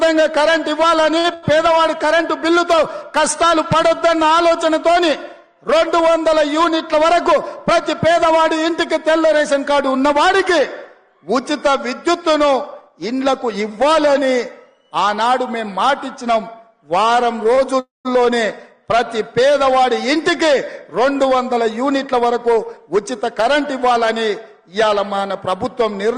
ఉచితంగా కరెంట్ ఇవ్వాలని పేదవాడి కరెంటు బిల్లుతో కష్టాలు పడొద్దన్న ఆలోచనతోని రెండు వందల యూనిట్ల వరకు ప్రతి పేదవాడి ఇంటికి తెల్ల రేషన్ కార్డు ఉన్నవాడికి ఉచిత విద్యుత్తును ఇండ్లకు ఇవ్వాలని ఆనాడు మేము మాటిచ్చినాం వారం రోజుల్లోనే ప్రతి పేదవాడి ఇంటికి రెండు వందల యూనిట్ల వరకు ఉచిత కరెంట్ ఇవ్వాలని ఇవాళ మన ప్రభుత్వం